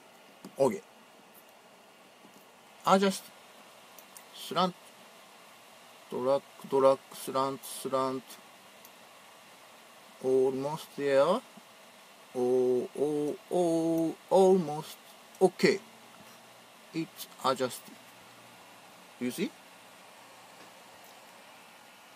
Okay. Adjust slant ドラッグドラッグスラントスラント almost there oh oh oh almost okay it's adjusted you see